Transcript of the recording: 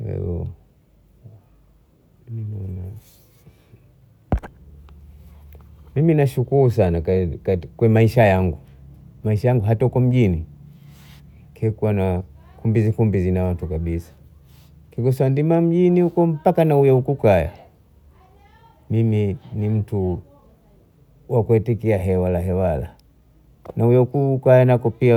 kwa hiyo mimi nashukuru sana kwa maisha yangu, maisha yangu hata huko mjini nkyekuwa na kumbizikumbizi na watu kabisa nigosoa ndima mjini huko mpaka nauya huku kaya mimi ni mtu wa kuitikia hewala hewala nahuya huku kaya nako